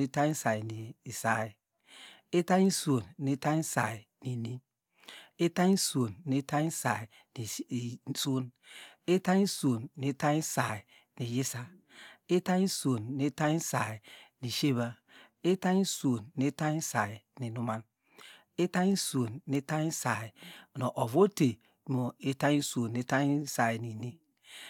itany isay nu isay itany iswon nu itany isainu ini itany iswon nu itany nu itany isay iswon itany iswon nu itany isay nu iyisa itany iswon nu itany isay nu shieva itany iswon nu itany isay nu inuman itany swon nu itany isay nu imiman itany swon nu itany isay nu ovu ote nw itany iswon nu itany isay ni ini